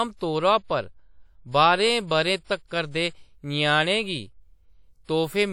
आमतौरा पर, बारें बʼरें तक्कर दे ञ्याणें गी तोह्‌‌फे